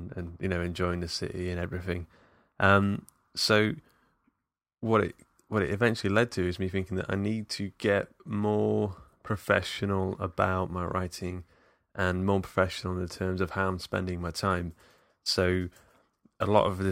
and, and you know enjoying the city and everything. Um, so what it what it eventually led to is me thinking that I need to get more professional about my writing and more professional in the terms of how I'm spending my time. So a lot of this